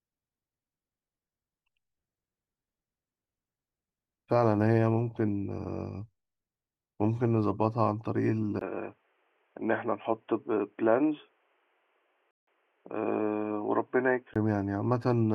فعلا هي ممكن آه، ممكن نظبطها عن طريق ال- ان احنا نحط بلانز وربنا يكرم يعني عامة